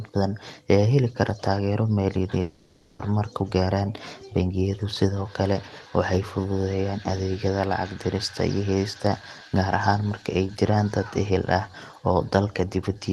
badan ayaa heli kara taageero maaliyadeed horumar ku gaaraan. Bangiyadu sidoo kale waxay fududeeyaan adeegyada lacag dirista iyo helista, gaar ahaan marka ay jiraan dad ehel ah oo dalka dibaddiisa